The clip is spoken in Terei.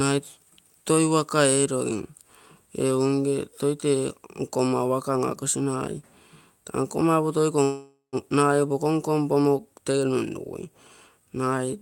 nagai toi waka erogim. Ee unge toi tee nkomma waka ang-appakosi nagai taa nkomma opo toi konkonposi, nagai opo konkonpomo tege nunnugui; nagai